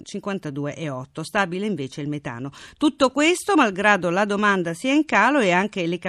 1,52,8. Stabile invece il metano. Tutto questo malgrado la domanda sia in calo e anche le